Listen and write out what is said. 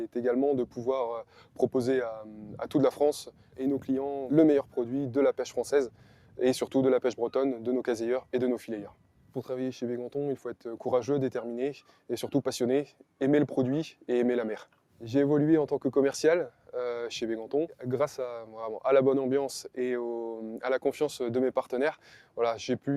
également de pouvoir proposer à, toute la France et nos clients le meilleur produit de la pêche française et surtout de la pêche bretonne, de nos caseilleurs et de nos fileyeurs. Pour travailler chez Béganton, il faut être courageux, déterminé et surtout passionné, aimer le produit et aimer la mer. J'ai évolué en tant que commercial euh, chez Béganton. Grâce à, la bonne ambiance et à la confiance de mes partenaires, voilà, j'ai pu